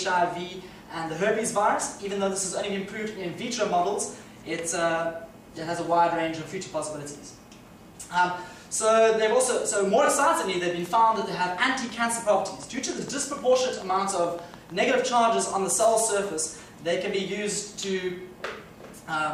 HIV, and the herpes virus, even though this has only been proved in vitro models, it, uh, it has a wide range of future possibilities. Um, so they've also, so more excitingly, they've been found that they have anti-cancer properties. Due to the disproportionate amount of negative charges on the cell surface, they can be used to um,